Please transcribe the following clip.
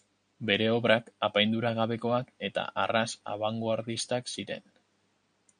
Bere obrak apaindura gabekoak eta arras abangoardistak ziren.